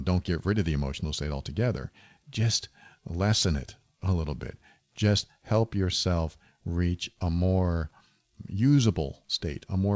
don't get rid of the emotional state altogether. Just lessen it a little bit. Just help yourself reach a more usable state, a more